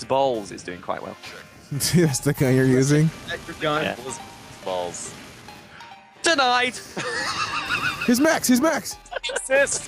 balls is doing quite well. That's the gun you're using. Your gun. Yeah. Balls tonight. He's Max. He's Max. Assist.